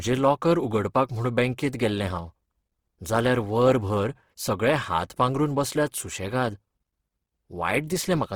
म्हजें लॉकर उगडपाक म्हूण बॅंकेत गेल्लें हांव, जाल्यार वरभर सगळे हात पांगरून बसल्यात सु्शेगाद. वायट दिसलें म्हाका